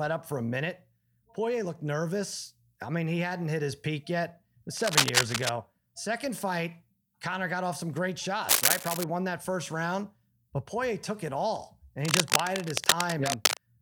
let up for a minute. Poirier looked nervous. I mean, he hadn't hit his peak yet. seven years ago. Second fight, Conor got off some great shots, right? Probably won that first round, but Poirier took it all and he just bided his time. Yep. And